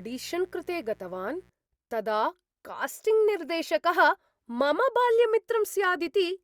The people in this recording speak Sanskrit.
आडिशन् कृते गतवान्, तदा कास्टिङ्ग् निर्देशकः मम बाल्यमित्रं स्यादिति